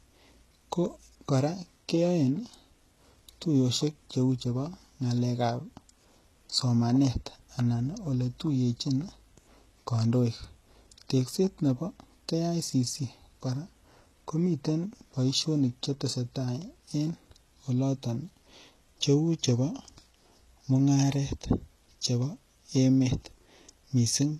kora ko kiyoen tuiyosiek cheu chebo ng'alekab somanet anan oletuiyechin kandoik tekset nebo KICC komiten boisionik cheteseitai en oloton cheu chebo mung'aret chebo emet missing